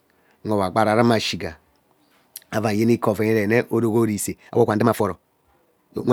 nwe awo akpagara rume ashigha ava yen ike oran irene orogoro isee awo kwua ruma aforo unwe